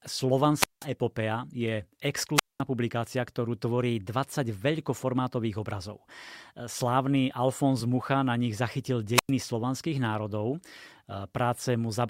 Slovanská Epopea je exkluzívna publikácia, ktorú tvorí 20 veľkoformátových obrazov. Slávny Alfons Mucha na nich zachytil dejiny slovanských národov. Práce mu